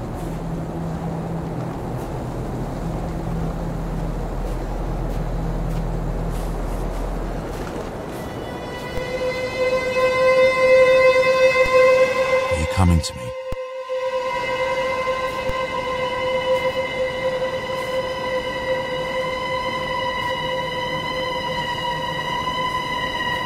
coming to me.